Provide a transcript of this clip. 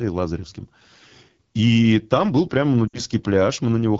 и Лазаревским. И там был прямо нудистский пляж, мы на него